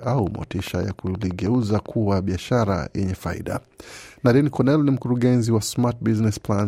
au motisha ya kuligeuza kuwa biashara yenye faida. Nadine Cornell ni mkurugenzi wa Smart Business Plans